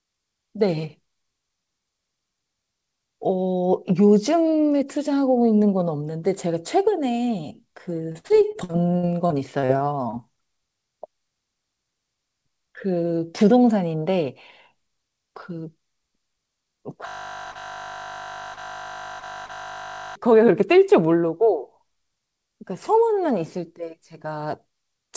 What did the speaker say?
네. 어, 요즘에 투자하고 있는 건 없는데, 제가 최근에 그 수익 번 건 있어요. 그 부동산인데, 그 광교 거기에 그렇게 뜰 줄 모르고, 그러니까 소문만 있을 때 제가